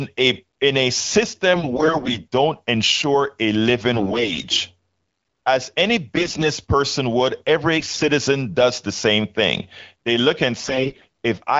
a in a system where we don't ensure a living wage, as any business person would, every citizen does the same thing. They look and say, if I